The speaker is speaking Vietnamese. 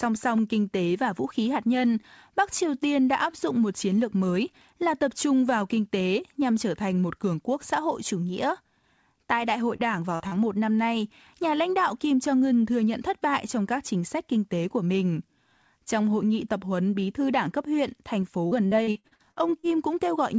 song song kinh tế và vũ khí hạt nhân, Bắc Triều Tiên đã áp dụng một chiến lược mới là tập trung vào kinh tế nhằm trở thành một cường quốc xã hội chủ nghĩa. Tại Đại hội Đảng vào tháng 1 năm nay, nhà lãnh đạo Kim Jong-un thừa nhận thất bại trong các chính sách kinh tế của mình. Trong hội nghị tập huấn bí thư đảng cấp huyện, thành phố gần đây, ông Kim cũng kêu gọi